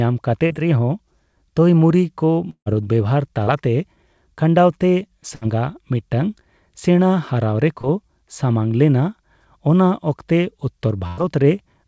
ᱧᱟᱢ ᱠᱟᱛᱮᱫ ᱨᱮᱦᱚᱸ, ᱛᱳᱭᱢᱩᱨᱤ ᱠᱚ ᱵᱟᱹᱨᱩᱫ ᱵᱮᱣᱦᱟᱨ ᱛᱟᱞᱟᱛᱮ ᱠᱷᱟᱱᱣᱟᱛᱮ ᱥᱟᱝᱜᱟ ᱢᱤᱫᱴᱟᱝ ᱥᱮᱬᱟ ᱦᱟᱹᱨᱟᱹᱣ ᱨᱮᱠᱚ ᱥᱟᱢᱟᱝ ᱞᱮᱱᱟ, ᱚᱱᱟ ᱚᱠᱛᱮ ᱩᱛᱛᱚᱨ ᱵᱷᱟᱨᱚᱛ ᱨᱮ